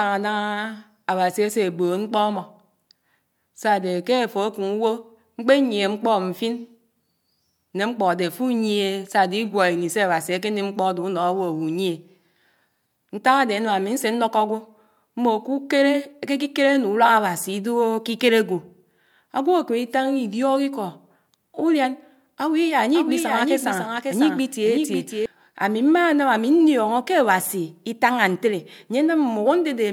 mbaña na awasi ase bön mkpó amo sa ade ke àfo akemu bó mkpe nyié mkpó mfin ne mkpó ade áfo uniegé sa ade igwóhó ini se awasi ake nim mkpó ade unó abo abunyié. Ntak ade anàm ami nse ndókó ágwò mbo kukere, ekikére n'uduak Awasi idoho akikére ágwò, ágwò akemi tañ idiok ikó udián abo iya anye ikpi sañake saña, anye ikpi tiéhe tié, ami ma nam ami nnioño ke awasi itaña ntele anye nam mbúk andede